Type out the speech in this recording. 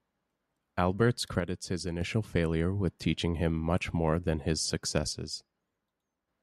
Alberts credits his initial failure with teaching him much more than his successes.